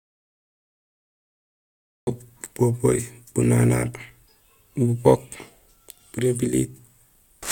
bupepeey, bunanar, bupok, burimpiliit.